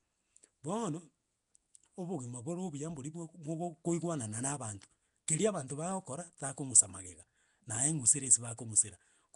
bono, obogima bore obuya mbori bwogo mogokoigwana na banto. Keri abanto bagokora takong'usa magega, naye ng'usera ase bakong'usera,